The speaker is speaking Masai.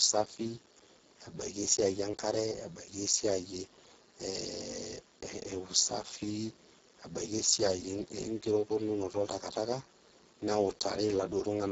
usafi, ebaiki esiai enkare, ebaiki esiai eusafi ebaiki esiai enkirokotunoto oltakitaka neutari iladuo